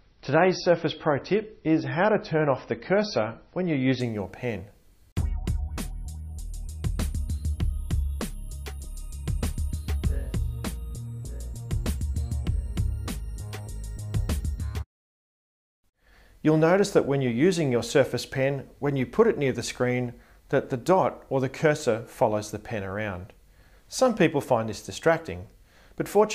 Today's Surface Pro tip is how to turn off the cursor when you're using your pen. You'll notice that when you're using your Surface pen, when you put it near the screen, that the dot or the cursor follows the pen around. Some people find this distracting, but fortunately